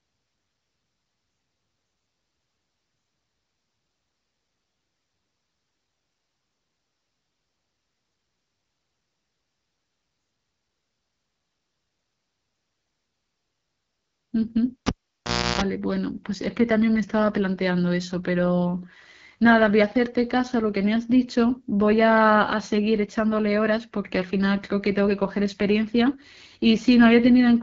Ujú. Vale, bueno, pues es que también me estaba planteando eso, pero nada, voy a hacerte caso a lo que me has dicho, voy a, a seguir echándole horas porque al final creo que tengo que coger experiencia y sí, no había tenido en